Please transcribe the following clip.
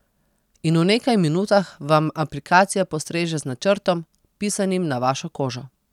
In v nekaj minutah vam aplikacija postreže z načrtom, pisanim na vašo kožo.